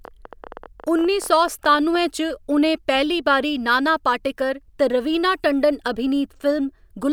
उन्नी सौ सतानुए च, उ'नें पैह्‌ली बारी नाना पाटेकर ते रवीना टंडन अभिनीत फिल्म